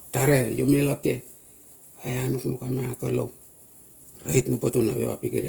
tare iome lake. Ai a nuknuk kama kalao, o rait no patu no ve va pikire